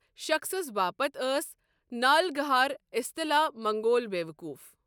شخٕصَس باپتھ ٲس نالَگہار اسطلاح منگول بیوقوف۔